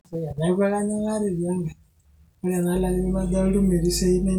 ene tipat tenitum embeku oolganayoio tewueji nainyangunyekie naishoro